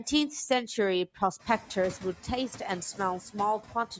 Nineteenth-century prospectors would taste and smell small quantities